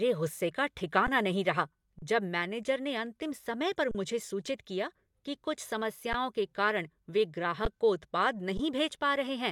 गुस्से का ठिकाना नहीं रहा जब मैनेजर ने अंतिम समय पर मुझे सूचित किया कि कुछ समस्याओं के कारण वे ग्राहक को उत्पाद नहीं भेज पा रहे हैं।